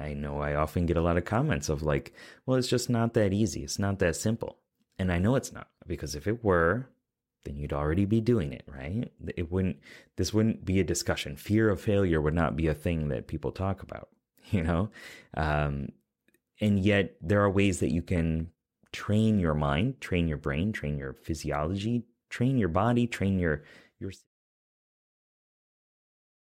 I know I often get a lot of comments of like, well, it's just not that easy. It's not that simple. And I know it's not because if it were, then you'd already be doing it, right? It wouldn't, this wouldn't be a discussion. Fear of failure would not be a thing that people talk about, you know? Um, and yet there are ways that you can train your mind, train your brain, train your physiology train your body, train your your system for who you are to actually